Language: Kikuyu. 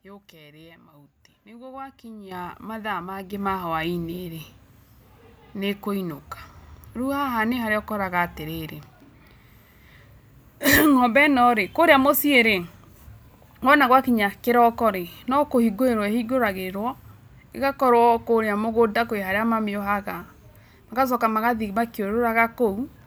yũke ĩrĩe mahuti, nĩguo gwakinya mathaa, mangĩ ma hwainĩ rĩ, nĩkũinũka, rĩu haha nĩharĩa ũkoraga atĩrĩrĩ, ng'ombe ĩno rĩ, kũrĩa mũciĩ rĩ, wona gwakinya kĩroko rĩ, nokũhingũrĩrwo ĩhingũragĩrwo, ĩgakorwo kũrĩa mũgũnda kwĩ harĩa mamĩohaga, magacoka magathiĩ makĩũrũraga kũu,